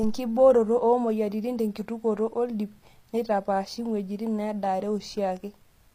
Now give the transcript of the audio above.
Enkibooroto oomoyiaritin tenkituokoto ooldiip neitapashi ng'wejitin needare oshiake.